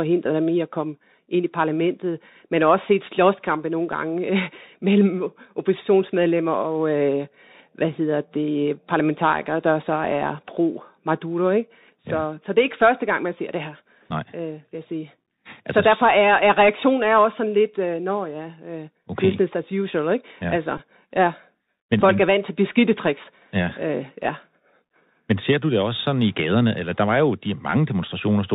forhindret dem i at komme ind i parlamentet. Man har også set slåskampe nogle gange øh, mellem oppositionsmedlemmer og øh, hvad hedder det, parlamentarikere, der så er pro Maduro, ikke? Så, ja. så det er ikke første gang, man ser det her, Nej. Øh, vil jeg sige. Altså, så derfor er, er reaktionen er også sådan lidt, øh, nå ja, øh, okay. business as usual, ikke? Ja. Altså, ja. Men, Folk men, er vant til beskidte tricks. Ja. Øh, ja. Men ser du det også sådan i gaderne? Eller der var jo de mange demonstrationer, store